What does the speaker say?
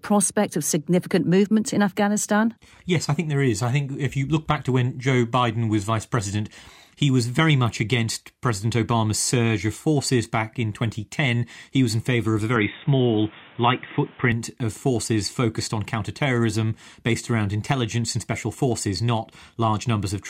prospect of significant movement in Afghanistan? Yes, I think there is. I think if you look back to when Joe Biden was vice president, he was very much against President Obama's surge of forces back in 2010. He was in favour of a very small, light footprint of forces focused on counterterrorism, based around intelligence and special forces, not large numbers of